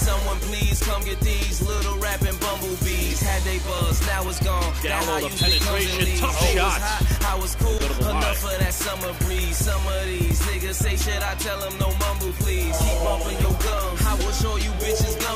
Someone please come get these little rapping bumblebees. Had they buzz, now it's gone. Gallo, the penetration, tough shot. I was cool enough for that summer breeze. Some of these niggas say shit, I tell them no mumble, please. Keep bumping your gums. I will show you bitches gum